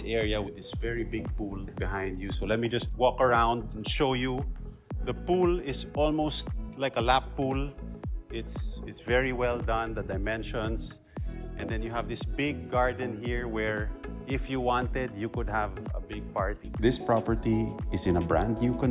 area with this very big pool behind you. So let me just walk around and show you. The pool is almost like a lap pool. It's, it's very well done, the dimensions. And then you have this big garden here where if you wanted, you could have a big party. This property is in a brand new